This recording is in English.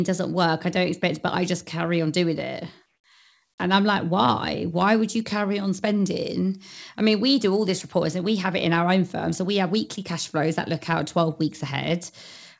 doesn't work. I don't expect, but I just carry on doing it. And I'm like, why? Why would you carry on spending? I mean, we do all this reporting and we have it in our own firm. So we have weekly cash flows that look out 12 weeks ahead.